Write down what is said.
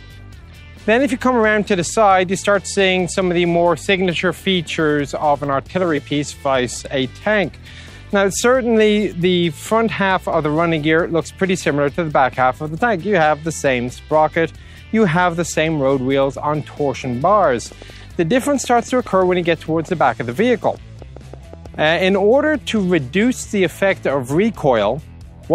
Then if you come around to the side, you start seeing some of the more signature features of an artillery piece vice a tank. Now, certainly the front half of the running gear looks pretty similar to the back half of the tank. You have the same sprocket, you have the same road wheels on torsion bars. The difference starts to occur when you get towards the back of the vehicle. Uh, in order to reduce the effect of recoil,